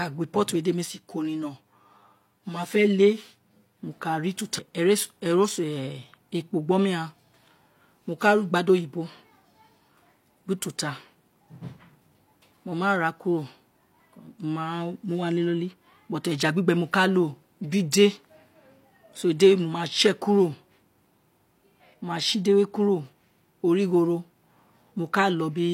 gue pot di me si ko ni noron, mo ma fe le mo ka re ututa eroso ekpo gbe oma ghan mo ka ru gba da oyibo ra ututa mo ma ra kuro, wo wa mu wa ni luo li, ti eja gbigbe mo ka lo biri ide so ide we mo ina se kuro origho ro, mo ka lo bi